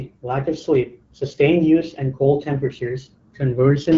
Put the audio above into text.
lack of sleep, sustained use and cold temperatures can worsen